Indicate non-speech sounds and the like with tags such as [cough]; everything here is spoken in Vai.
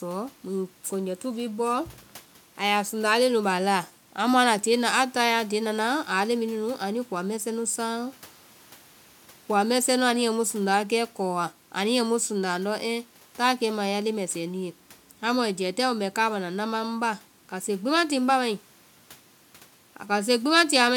sɔe, muĩ kɔnyɛ túu bhii bɔ, a yaa sunda aa leŋɛ nu la láa. Amu [hesitation] a táe a tie nanaa, aa leŋ bhii nunu anuĩ koa mɛsɛ nu saŋ, koa mɛsɛ nu anu ye mu sunda kɛ kɔwa, anu ye mu sunda andɔ ɛɛ táa kɛmɛɛ a ya leŋ mɛsɛɛ ye. A mu ai jɛɛ banda mu ŋ bɛ kama na nama ŋ bá kase gbi ma ti ŋ bá mai, kase gbi ma ti a